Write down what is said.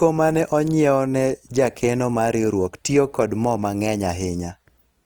mane onyiewu ne jakeno mar riwruok tiyo kod moo mang'eny ahinya